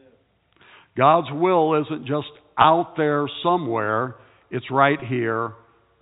God's will isn't just out there somewhere, it's right here,